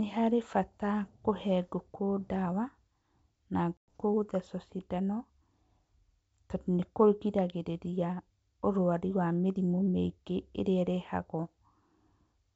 Nĩ harĩ bata kũhe ngũkũ ndawa na ngũkũ gũthecwo cindano tondũ nĩ kũrigagĩrĩria ũrwari wa mĩrimũ mĩingĩ ĩrĩa ĩrehagwo